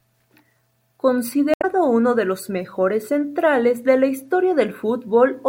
Considerado uno de los mejores centrales de la historia del fútbol